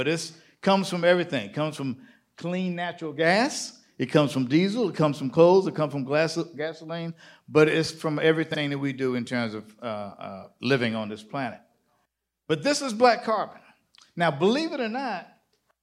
it comes from everything. It comes from clean natural gas. It comes from diesel. It comes from coals. It comes from glass, gasoline. But it's from everything that we do in terms of uh, uh, living on this planet. But this is black carbon. Now, believe it or not,